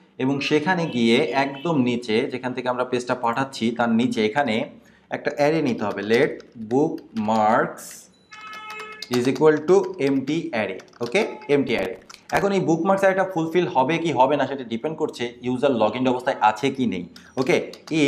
এবং সেখানে গিয়ে একদম নিচে যেখান থেকে আমরা পেজটা পাঠাচ্ছি তার নিচে এখানে একটা অ্যারে নিতে হবে let bookmarks is equal to empty array okay empty array এখন এই বুক মার্কস অ্যারেটা ফুলফিল হবে কি হবে না সেটা ডিপেন্ড করছে ইউজার লগ ইন অবস্থায় আছে কি নেই ওকে